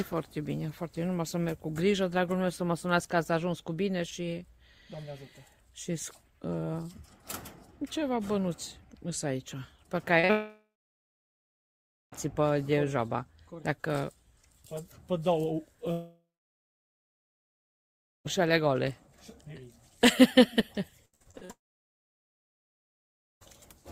foarte bine, foarte bine. Numai să merg cu grijă, dragul meu, să mă sunați că ați ajuns cu bine și... Doamne ajută. Și uh, ceva bănuți îs aici. Păcă, era alții pe degeaba. Corect. Dacă... Pe, pe două uh, și ale gole.